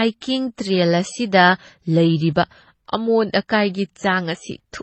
ꯍꯥꯏꯀꯤꯡ trail ꯑꯁꯤꯗ ꯂꯩꯔꯤꯕ ꯑꯃꯣꯠ ꯑꯀꯥꯏꯒꯤ ꯆꯥꯡ ꯑꯁꯤ ꯊꯨꯛ